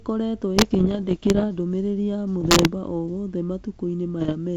ĩkoretwo ĩkĩnjandĩkĩra ndũmĩrĩri ya mũthemba o wothe matukũinĩ maya